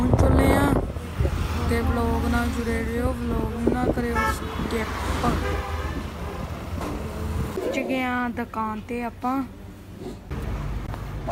ਚੁੱਲੇ ਆ ਤੇ ਵਲੋਗ ਨਾਲ ਜੁੜੇ ਰਹੋ ਵਲੋਗ ਨਾ ਕਰਿਓ ਸਕਿਪ ਚਗੇ ਆ ਦੁਕਾਨ ਤੇ ਆਪਾਂ